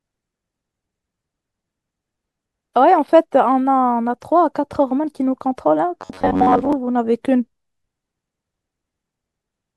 Ouais, en fait, on a, on a trois à quatre hormones qui nous contrôlent, hein. Contrairement à vous, vous n'avez qu'une.